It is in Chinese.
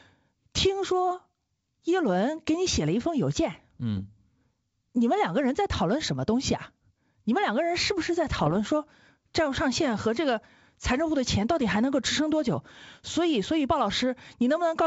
：“听说耶伦给你写了一封邮件，嗯，你们两个人在讨论什么东西啊？你们两个人是不是在讨论说债务上限和这个？”财政部的钱到底还能够支撑多久？所以，所以鲍老师，你能不能告